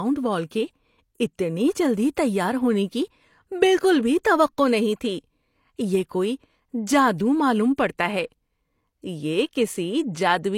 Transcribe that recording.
وال کے اتنی جلدی تیار ہونے کی بالکل بھی توقع نہیں تھی – یہ کوئی جادو معلوم پڑتا ہے! یہ کسی جادوئی